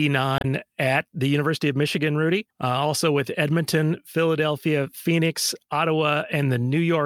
89 at the University of Michigan, Rudy, uh, also with Edmonton, Philadelphia, Phoenix, Ottawa, and the New York